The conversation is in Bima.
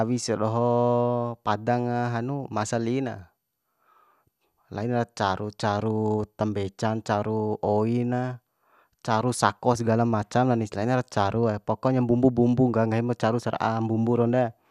ndawi sia doho padanga hanu masali na laina caru caru tambecan caru oi na caru sakos sgala macam na ni laina carue pokonya mbumbu bumbu ka nggahi mu caru sara'a mbumbu raun de